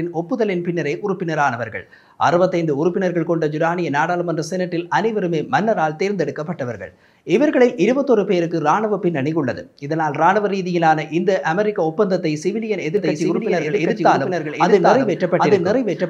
ஒப்புதலின் பின்னரே உறுப்பினரானவர்கள் அறுபத்தைந்து உறுப்பினர்கள் கொண்ட ஜுடானிய நாடாளுமன்ற செனட்டில் அனைவருமே மன்னரால் தேர்ந்தெடுக்கப்பட்டவர்கள் இவர்களை இருபத்தொரு பேருக்கு ராணுவ பின்னணி உள்ளது இதனால் ராணுவ ரீதியிலான இந்த அமெரிக்க ஒப்பந்தத்தை சிவிலியன் எதிர்க்கட்சி உறுப்பினர்கள் எதிர்த்தாலும் அது நிறைவேற்றப்பட்டிருக்கும்